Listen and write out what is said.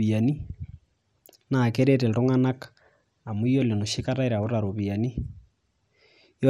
iropiyiani naa keret iltunganak amu iyiolo enoshi kata ireuta iropiyiani ,